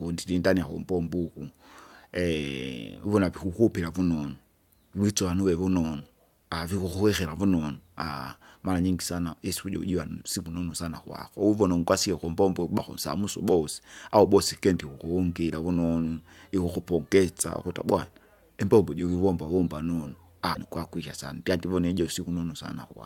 ndivindanya kumbombo uko, vivona vikukupila vunonu, witsuva nuwe vunonu, avikukuwekera vunonu, maranyingi sana isuku jojuwanu siku nunu sana kwako uvona ungasie kumbombo bakumsamuse ubosi, au bosi ikindi kukuungira vunonu, ikuku pongesa ukuta bwana imbombo juvivomba vmba nonu, nokwakyika sana, ndyandivone ijo siku nunu sana kuwane.